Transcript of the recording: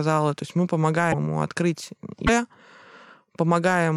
сказала. То есть мы помогаем ему открыть ИП, помогаем